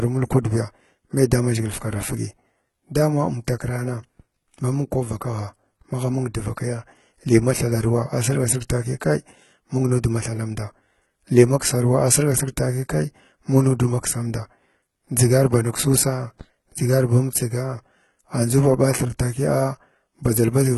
mulg kud baya me damazhigil fukara fugi da ma mtakrana mamung kwab vakagha agha mung devakaya li mathala ruwa arsirga sing taki kai mung nud mathalamndan li maksaruwa arsiga sirg taki kai mung nud maksamnda dzigar ba nkəsusa dzigar bam tsiga andzu ba bathir takiya badzal badzig